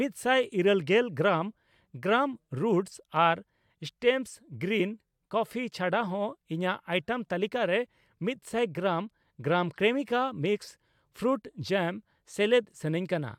ᱢᱤᱛᱥᱟᱭ ᱤᱨᱟᱹᱞ ᱜᱮᱞ ᱜᱨᱟᱢ , ᱜᱨᱟᱢ ᱨᱩᱴᱥ ᱟᱨ ᱥᱴᱮᱢᱥ ᱜᱨᱤᱱ ᱠᱚᱯᱷᱯᱷᱤ ᱪᱷᱟᱰᱟ ᱦᱚ ᱤᱧᱟᱜ ᱟᱭᱴᱮᱢ ᱛᱟᱹᱞᱤᱠᱟ ᱨᱮ ᱢᱤᱛᱥᱟᱭ ᱜᱨᱟᱢ , ᱜᱨᱟᱢ ᱠᱨᱮᱢᱤᱠᱟ ᱢᱤᱠᱥ ᱯᱷᱨᱩᱴ ᱡᱟᱢ ᱥᱮᱞᱮᱫ ᱥᱟᱱᱟᱧ ᱠᱟᱱᱟ ᱾